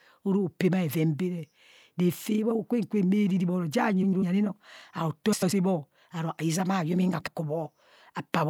Oro pem bheven bạạ re. re fe bho kwen kwenbhạạ riri bho ro jieng nyi runyi ani no aotọọ asạạ bho aro izam ajum inkakubho, apaa